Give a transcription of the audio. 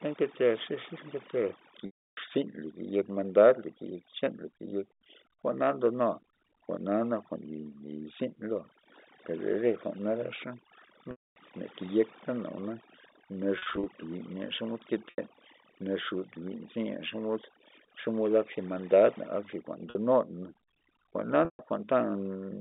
nketea xexe nketea rzynla mandanla keyek chanla keyek la jwa'na ndonua jwa'na nak jwa'n lizin loa' per le re jwa'n narax na keyek natana jwa'na naxud jwi' xomod nketen xud jwi'n xomod- xomod ak zi mandad ak zi jwa'n ndonun jwa'na nak jwa'n